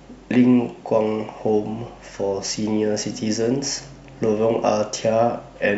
Ling Kwang Home For Senior Citizens Lorong Ah Thia and